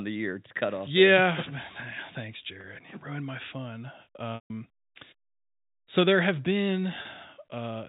the year. It's cut off. Yeah. Thanks, Jared. You ruined my fun. Um, so there have been uh,